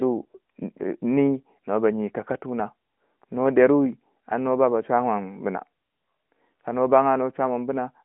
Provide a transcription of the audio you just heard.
deru nyi nwo ba yi kakatu wuna nwo deri an nuwa ba ba chwaman bina